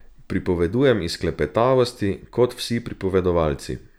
Pripovedujem iz klepetavosti, kot vsi pripovedovalci.